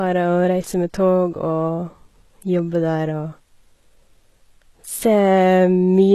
Bare å reise med tog og jobbe der og se mye